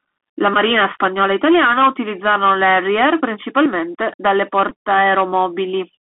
La marina spagnola e italiana utilizzano l'Harrier, principalmente dalle portaeromobili.